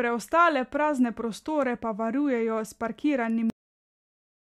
Preostale prazne prostore pa varujejo s parkiranimi